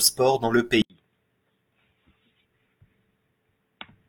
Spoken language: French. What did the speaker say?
sport dans le pays.